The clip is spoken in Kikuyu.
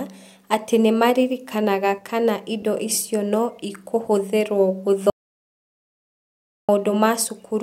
atĩ nĩ maririkanaga kana indo icio no ikũhũthĩrũo gũthomithania maũndũ ma cukuru